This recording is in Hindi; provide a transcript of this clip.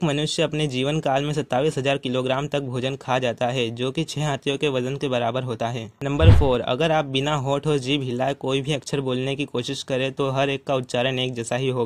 मनुष्य अपने जीवन काल में सत्ताईस हजार किलोग्राम तक भोजन खा जाता है जो कि छह हाथियों के वजन के बराबर होता है नंबर फोर अगर आप बिना होठ और जीभ हिलाए कोई भी अक्षर बोलने की कोशिश करें तो हर एक का उच्चारण एक जैसा ही